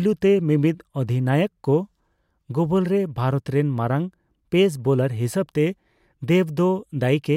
ᱯᱩᱭᱞᱩ ᱛᱮ ᱢᱤᱢᱤᱫ ᱚᱫᱷᱤᱱᱟᱭᱚᱠ ᱠᱚ ᱜᱚᱵᱚᱞ ᱨᱮ ᱵᱷᱟᱨᱚᱛ ᱨᱮᱱ ᱢᱟᱨᱟᱝ ᱯᱮᱥ ᱵᱚᱞᱟᱨ ᱦᱤᱥᱟᱹᱵ ᱛᱮ ᱫᱮᱵ ᱫᱚ ᱫᱟᱹᱭᱤᱠᱼᱮ